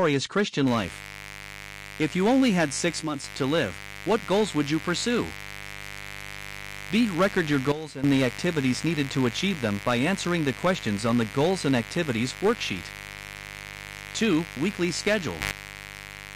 Christian life. If you only had six months to live, what goals would you pursue? B. Record your goals and the activities needed to achieve them by answering the questions on the Goals and Activities worksheet. 2. Weekly schedule.